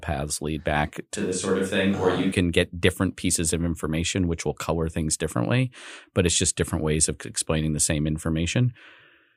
paths lead back to this sort of thing, uh-huh. or you can get different pieces of information which will color things differently, but it's just different ways of explaining the same information.